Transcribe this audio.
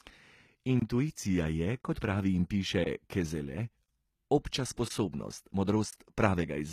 Intuicija je, kot pravi in piše Kezele, obča sposobnost, modrost pravega